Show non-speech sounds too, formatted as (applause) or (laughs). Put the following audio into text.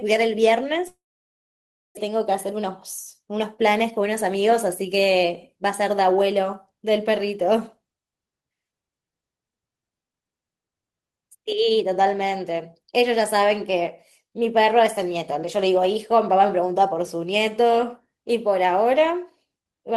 cuidar el viernes, tengo que hacer unos, unos planes con unos amigos, así que va a ser de abuelo del perrito. (laughs) Sí, totalmente. Ellos ya saben que mi perro es el nieto. Yo le digo hijo, mi papá me pregunta por su nieto y por ahora va